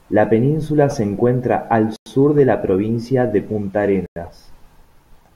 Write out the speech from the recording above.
la península se encuentra al sur de la provincia de Puntarenas.